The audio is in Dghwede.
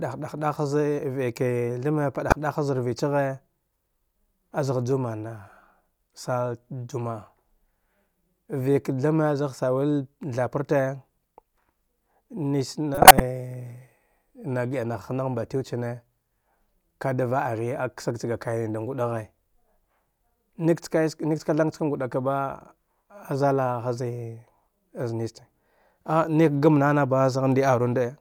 paɗah vah ɗah zi va’ike thame paɗah ɗah haz evichaghe azagh jumana sal cha jua’a va’ik thame zagh sawil da thaparte nisna na hna mba tiw chane ka ɗa va aghi a ksaa cha ga kai na da ngu vathe nik cha kathang chiki nguɗaka ba azala hazee az nis che ay nik gam nana ba zagh ndi aru ndi’